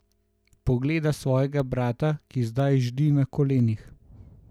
Pogleda svojega brata, ki zdaj ždi na kolenih.